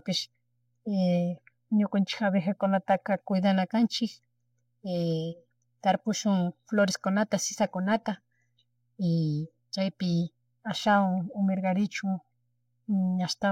ñukunchik abejakunataka kuydanakanchik y tarpushun floreskunata, sisakunata y chaypi ashawan mirgarichun ña ashtawan